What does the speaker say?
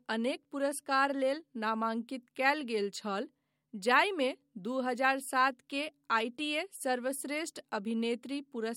अनेक पुरस्कार लेल नामाँकित कयल गेल छल, जाहिमे दू हजार सात के आईटीए सर्वश्रेष्ठ अभिनेत्री